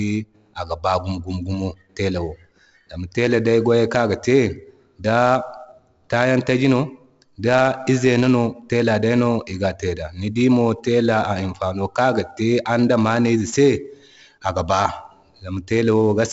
aga ba gumo gumo tela wo zama tela de gwayay kan aga te da taayan taji no da izeno no tela day no iga te da. Ni dii mo tela wo a imfano kan aga te andameyze se aga baa, zama tela wo gaskiya